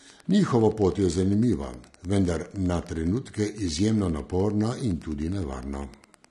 Njihova pot je zanimiva, vendar na trenutke izjemno naporna in tudi nevarna.